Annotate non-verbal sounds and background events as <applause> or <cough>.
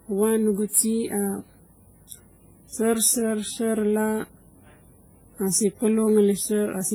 wa nugu tsi sar-sar-sar la <noise> a se pala ngali sar a se